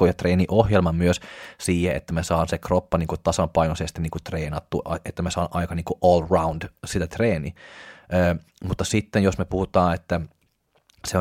ja treeniohjelman myös siihen, että mä saan se kroppa niin kuin tasapainoisesti niin kuin treenattu, että mä saan aika niin kuin all round sitä treeni. Ö, mutta sitten jos me puhutaan, että se